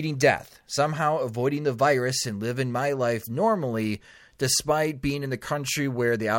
cheating death, somehow avoiding the virus and living my life normally despite being in the country where the